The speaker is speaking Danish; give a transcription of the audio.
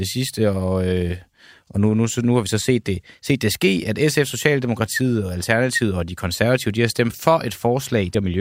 det sidste, og, øh, og nu, nu, nu har vi så set det, set det ske, at SF, Socialdemokratiet og Alternativet og de konservative, de har stemt for et forslag i og